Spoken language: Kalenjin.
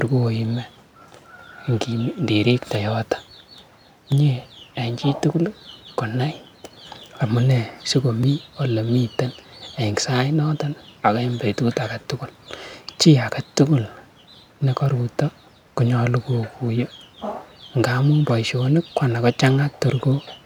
koime inirikte yoto. Mie en chitugul konai amune sikomii ole miten en sainoton ak en betut age tugul. Chi age tugul ne koruto konyolu koguiyo, ngamun boisionik ko mara kochang'a tor